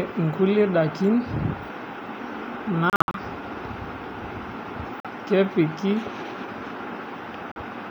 inkule dakin naa kepiki